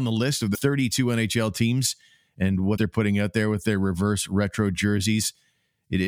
the list of 32 NHL teams and what they're putting out there with their reverse retro jerseys, it,